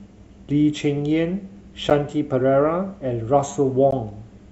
Lee Cheng Yan Shanti Pereira and Russel Wong